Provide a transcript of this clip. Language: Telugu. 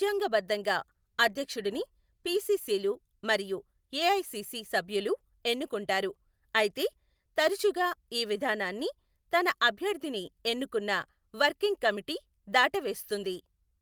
రాజ్యాంగబద్ధంగా, అధ్యక్షుడిని పిసిసిలు మరియు ఎఐసిసి సభ్యులు ఎన్నుకుంటారు, అయితే, తరచుగా ఈ విధానాన్ని తన అభ్యర్థిని ఎన్నుకున్న వర్కింగ్ కమిటీ దాటవేస్తుంది.